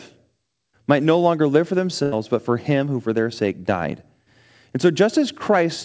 might no longer live for themselves, but for him who for their sake died. And so, just as Christ